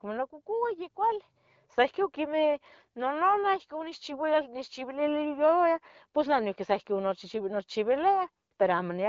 acmo nomocucua ya cuali. Sa ihcon quemeh nononah ihcon onechi onechchibililih in loria pos neh sa noihqui nochchi nechchibiliah, pero amo nia